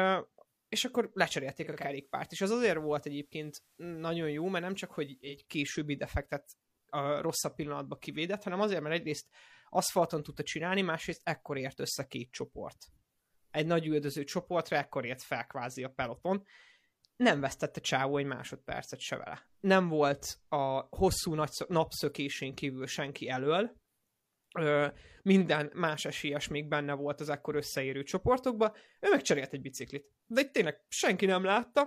és akkor lecserélték a kerékpárt. És az azért volt egyébként nagyon jó, mert nem csak, hogy egy későbbi defektet a rosszabb pillanatban kivédett, hanem azért, mert egyrészt aszfalton tudta csinálni, másrészt ekkor ért össze két csoport egy nagy üldöző csoportra, ekkor ért fel kvázi a peloton. Nem vesztette Csávó egy másodpercet se vele. Nem volt a hosszú nagy napszökésén kívül senki elől, ö, minden más esélyes még benne volt az ekkor összeérő csoportokba, ő megcserélt egy biciklit. De itt tényleg senki nem látta,